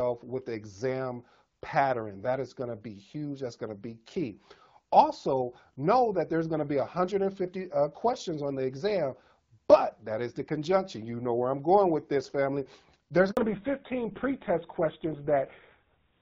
with the exam pattern. That is going to be huge. That's going to be key. Also, know that there's going to be 150 uh, questions on the exam but that is the conjunction. You know where I'm going with this, family. There's going to be 15 pretest questions that